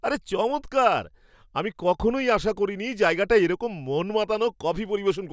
আরে চমৎকার! আমি কখনই আশা করিনি জায়গাটা এরকম মন মাতানো কফি পরিবেশন